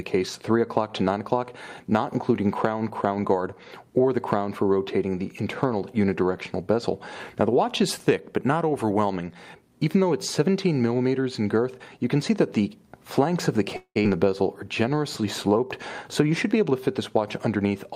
case, 3 o'clock to 9 o'clock, not including crown, crown guard, or the crown for rotating the internal unidirectional bezel. Now, the watch is thick, but not overwhelming. Even though it's 17 millimeters in girth, you can see that the Flanks of the case and the bezel are generously sloped, so you should be able to fit this watch underneath a